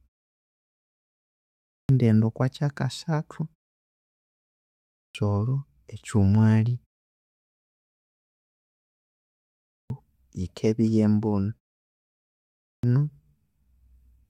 ngindighenda okwa kyakasathu kisoro ekya omwalhi yikindebya eyembunu enu